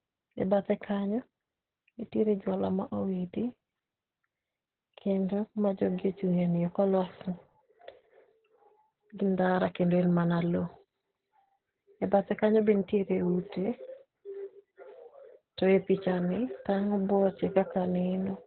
E bathe kanyo nitiere jwala ma owiti, kendo kuma jogi ochung'yeni ok olosi, gi ndara kendo en mana lowo. E bathe kanyo be nitiere ute, to e pichani tang'o boche kaka neno,